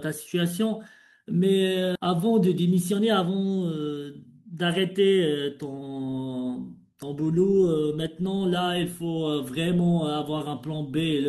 ta situation, mais euh, avant de démissionner, avant euh, d'arrêter euh, ton, ton boulot, euh, maintenant, là, il faut euh, vraiment avoir un plan B. Et Le